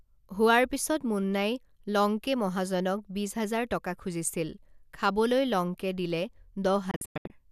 হোৱাৰ পিছত মুন্নাই লংকে মহাজনক বিশহাজাৰ টকা খুজিছিল খাবলৈ লংকে দিলে দহহাজাৰ